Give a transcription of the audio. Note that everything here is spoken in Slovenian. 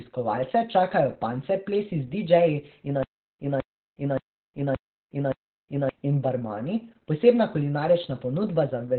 obiskovalce čakajo pancer plesi z didžeji in in barmani, posebna kulinarična ponudba za